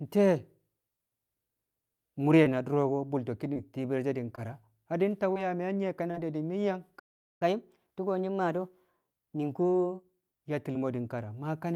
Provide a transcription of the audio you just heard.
nte̱ mur ye̱ na du̱ro̱ ko̱ bu̱lto̱ ki̱nii̱g ti̱i̱bi̱re̱ she̱ di̱ kara na di̱ nta wu̱ yaa mi̱ yang nyi̱ye̱ kanadi̱ di̱ mi̱ yang kayi̱m tu̱ko̱ nyi̱ maa do̱ mi̱ kuwo yattil mo̱ di̱ kara maa